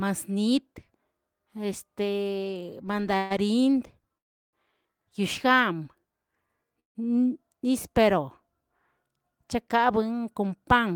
masnyit, mandarin, yishgaam, níspero, chekabuen kom pam,